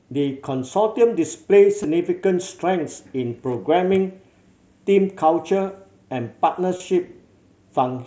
the Consortium displayed significant strengths in programming team culture and partnership